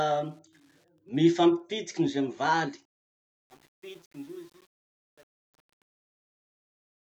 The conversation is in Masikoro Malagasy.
mifampipitiky ndrozy mivaly. Mifampipitiky ndrozy, sady volondrozy rey matevy.